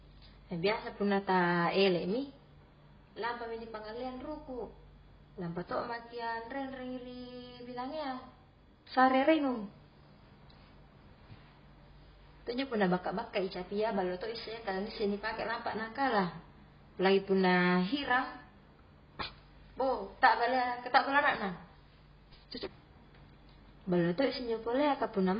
biasa punna ta' ele mi lampami ni pangalleang ruku', nampa to'maki anrengreng ri binangea, ri sare ereinung to' injo punna bakka-bakkai capia ballo todo isse iya, ka ni issei ni pake lampa nangkala, apalagi punna hirang, bo ta'bala iya ka ta'bala anakna, ballo to' isse injo polea ka punna